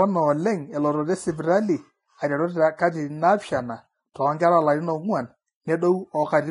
oleng elototo esipitali aiteru te katitin naapishana toonkera oolarin oong'wan nedou o katitin